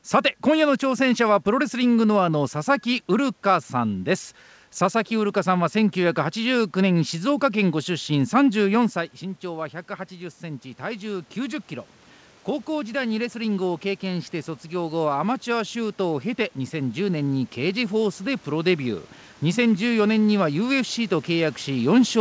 さて今夜の挑戦者はプロレスリングノアの佐々木うるかさんです佐々木うるかさんは1989年静岡県ご出身34歳身長は180センチ体重90キロ高校時代にレスリングを経験して卒業後はアマチュアシュートを経て2010年にケージフォースでプロデビュー2014年には UFC と契約し4勝